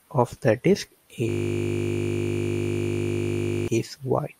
of the disk is is white.